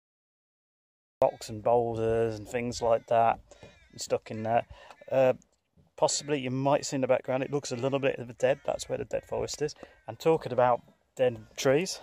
rocks and boulders and things like that stuck in there. Uh, possibly you might see in the background it looks a little bit of a dead. That's where the dead forest is. And talking about dead trees,